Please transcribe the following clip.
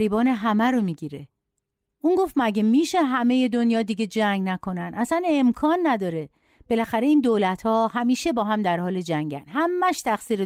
گریبان همه رو میگیره اون گفت مگه میشه همه دنیا دیگه جنگ نکنن اصلا امکان نداره بالاخره این دولت ها همیشه با هم در حال جنگن همش تقصیر